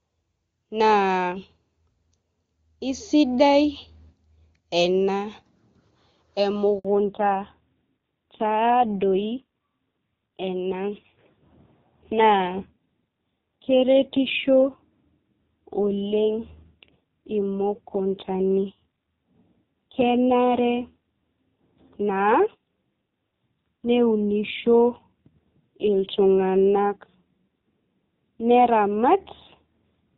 na isidai ena emukunda taatoi ena naa keretisho oleng imukundani kenare na neunisho iltunganak neramat